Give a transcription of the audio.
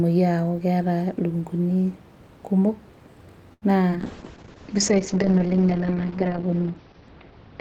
akuu keeta elukunguni kumok naa mpisai kumok Nena nagira apuonu